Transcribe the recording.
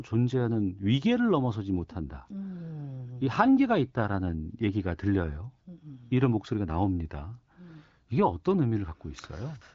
존재하는 위계를 넘어서지 못한다. 음. 음. 이 한계가 있다라는 얘기가 들려요. 음, 이런 목소리가 나옵니다. 이게 어떤 의미를 갖고 있어요?